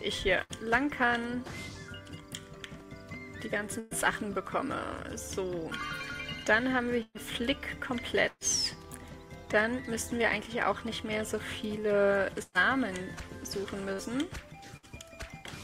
ich hier lang kann. Die ganzen Sachen bekomme. So. Dann haben wir hier Flick komplett. Dann müssten wir eigentlich auch nicht mehr so viele Samen suchen müssen.